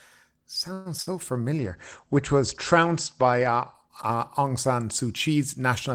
Sounds so familiar, which was trounced by uh, uh, Aung San Suu Kyi's National